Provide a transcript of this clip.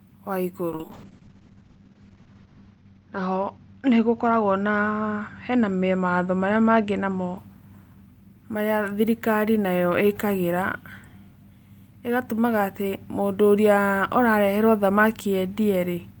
wa igũrũ. Na ho nĩgũkoragwo na he na mawatho marĩa mangĩ na mo marĩa thirikari nayo ĩkagĩra ĩgatũmaga atĩ mũndũ ũrĩa ũrareherwo thamaki endie rĩ,